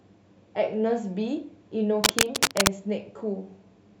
Agnes B Inokim and Snek Ku